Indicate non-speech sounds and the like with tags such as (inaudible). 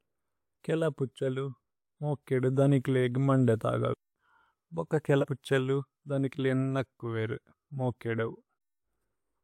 കേല പുഛലു മോകേദു। ദനികിലേഗി മന്ദേത് അഗവു ഭോക കേല പുഛലു ദനികിലേന്। (hesitation) നകു വേരു മോകേദവു।